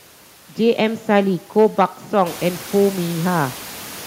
J M Sali Koh Buck Song and Foo Mee Har